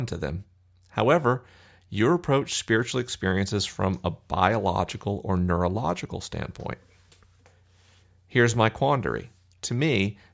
to them. However, you approach spiritual experiences from a biological or neurological standpoint. Here's my quandary. To me,